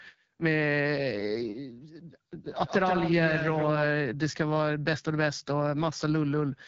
med eh, attiraljer och eh, det ska vara bäst av det bästa och massa lullull.